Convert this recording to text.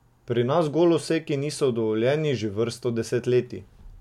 Pri nas goloseki niso dovoljeni že vrsto desetletij.